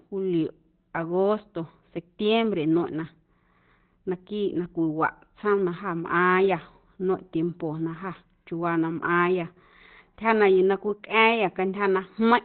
julioꞌ, agosto, septiembre nmeiⁿꞌ na naquiiꞌ na cwiwaꞌ tsjoom na jâ mꞌaaⁿyâ nmeiⁿꞌ tiempo na jâ chiuuwaa na mꞌaaⁿyâ ntyja na yuu na cwicꞌa̱a̱ⁿyâ cantyja na jmeiⁿꞌ